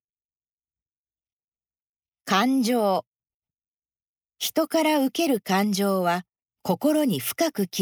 感情。人から受ける感情は心に深く